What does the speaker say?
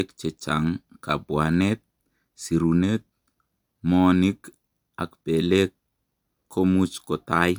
chechang', kabwanet, sirunet, moonik ak belet komuch kotai.